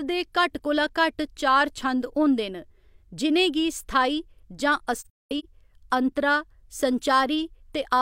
दे घट्ट कोला घट्ट चार छंद होंदे न जि'नेंगी स्थाई जां अस्थाई, अंतरा, संचारी, ते